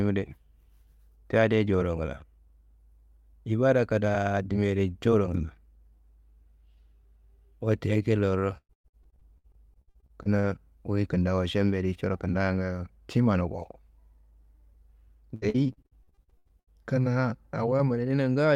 de ti adiye joworo ngla. Ibada kadaa dimia adi joworo ngla, wote ekiddo laro, kina wuyi kintawu ašembe adi coro kintawa ngayo ti manu gowoko. Deyi kina awo mananena ngaayo